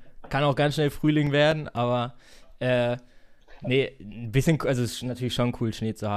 kann auch ganz schnell Frühling werden, aber äh, nee, ein bisschen, also es ist natürlich schon cool, Schnee zu